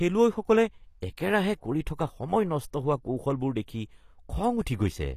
খেলুৱৈসকলে একেৰাহে কৰি থকা সময় নষ্ট হোৱা কৌশলবোৰ দেখি খং উঠি গৈছে।